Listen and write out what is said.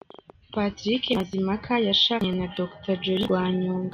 Patrick Mazimpaka yashakanye na Dr Jolly Rwanyonga